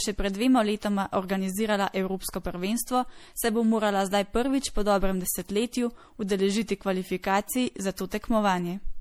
še pred dvema letoma organizirala evropsko prvenstvo, se bo morala zdaj prvič po dobrem desetletju udeležiti kvalifikacij za to tekmovanje.